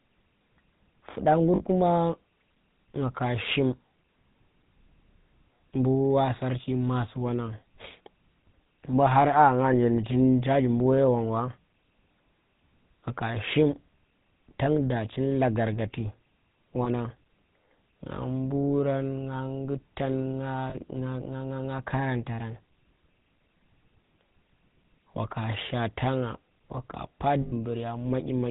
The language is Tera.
Fuda ngur kuma nga ka shim mbu wa sarchi masi wanang, mbu har nga nje ndi chin charge mbu waye wang wa, nga ka shim tang da chin lagarkati wannang nga mburang nga ngutang nga nga nga karantaragn waka shwata nga waka pah dumbur ya madyi madyi,